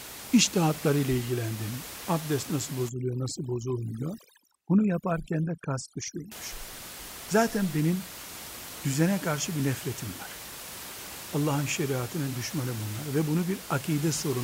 iştihatları ile ilgilendim. Abdest nasıl bozuluyor, nasıl bozulmuyor. Bunu yaparken de kastı şuymuş. Zaten benim düzene karşı bir nefretim var. Allah'ın şeriatının düşmanı bunlar ve bunu bir akide sorunu